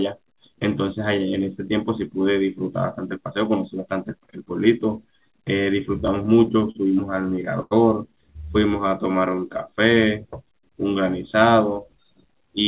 allá. Entonces, ahí en ese tiempo sí pude disfrutar bastante el paseo, conocí bastante el pueblito, eh, disfrutamos mucho, subimos al mirador, fuimos a tomar un café, un granizado y